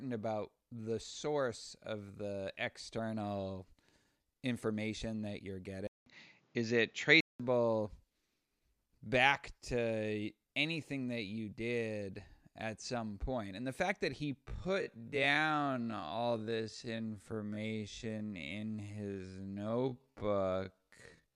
about the source of the external information that you're getting. Is it traceable back to anything that you did at some point? And the fact that he put down all this information in his notebook